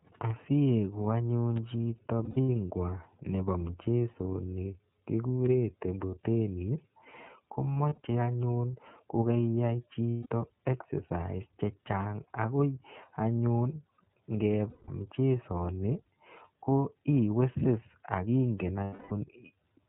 Asiieku anyun chito bingwa nepo mchesoni kikure table tennis ko mache anyun ko kaiyai chito exercise che chang' akoi anyun ngepa mchesoni ko iwisis ako ingen